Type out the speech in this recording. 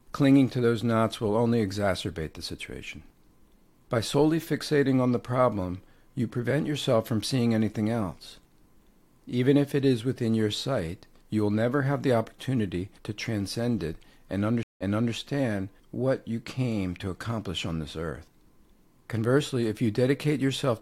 Clinging to those knots will only exacerbate the situation. By solely fixating on the problem, you prevent yourself from seeing anything else. Even if it is within your sight, you will never have the opportunity to transcend it and understand what you came to accomplish on this earth. Conversely, if you dedicate yourself